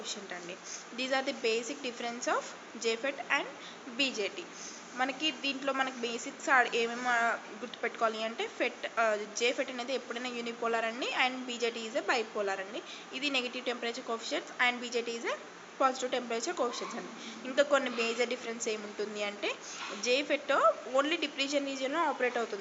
coefficient అండి these are the basic difference of JFET and BJT మనకి దీంట్లో మనకి బేసిక్స్ ఏమేమి గుర్తుపెట్టుకోవాలి అంటే ఫెట్ జే ఫెట్ అనేది ఎప్పుడైనా యూనిపోలార్ అండి and BJT is a bipolar అండి ఇది negative temperature coefficients and BJT is a positive temperature coefficients అండి ఇంకా కొన్ని మేజర్ డిఫరెన్స్ ఏముంటుంది అంటే జేఫెట్టో ఓన్లీ డిప్లీషన్ రీజియన్లో ఆపరేట్ అవుతుంది